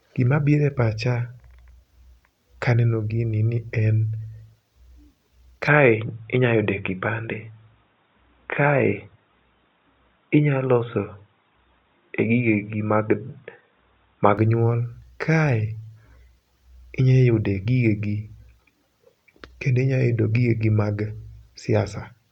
Gima biro epacha kaneno gini ni en, kae inyalo yude kipande, kae inya loso e gigegi mag mag nyuol, kae inyalo yude gigegi kendo inya yude gigegi mag siasa